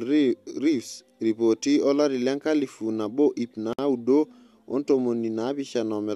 Reefs ripoti olari lenkalifu nabo iip naaudo ontomini naapishana